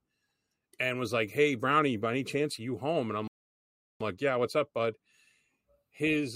and was like, "Hey, Brownie, by any chance, are you home?" And I'm like, "Yeah, what's up, bud?" His